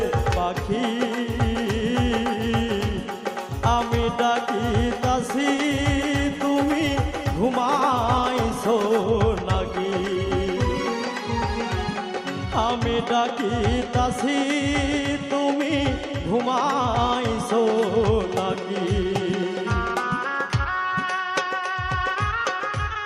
আমি ডাকিতাছি তুমি ঘুমাইছ নাকি আমি ডাকিতাছি তুমি ঘুমাইছ নাকি